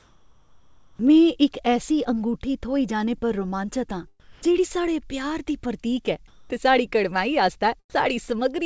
में इक ऐसी अंगूठी थ्होई जाने पर रोमांचत आं जेह्ड़ी साढ़े प्यार दी प्रतीक ऐ ते साढ़ी कड़माई आस्तै साढ़ी समग्गरी